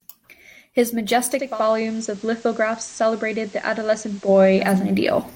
His majestic volumes of lithographs celebrated the adolescent boy as an Ideal.